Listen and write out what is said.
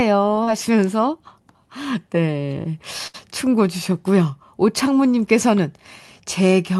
하시면서 네 충고 주셨고요. 오창무님께서는 제